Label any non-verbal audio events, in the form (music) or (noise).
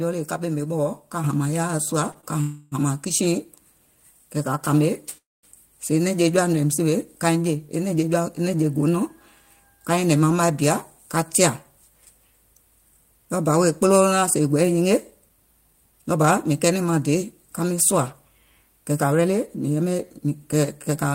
jɔɔlèi ka ɓèmè ɓɔ̀wɔ̀ ka hàmàŋ yard sùà ka hȧmȧŋ kitchen, ka kàmè, sèè nɛ̀ŋje jɔa nɔ̀ìm sìwè kaiŋ jè, e nɛ̀ŋje go nɔ̀ŋ, ka nyɛ̀nɛ̀ŋ maŋ maì bìa ka tìȧ. Ɗɔɔ bà wèè kploo naȧŋ sèè gɔɛɛ̀ nyinge, ɗɔɔ bà mìŋ kɛɛnɛ̀ŋ maŋ dèè ka miŋ sòà, (unintelligible) kɛ̀ kà